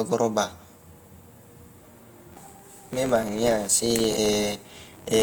garoba memang iya sih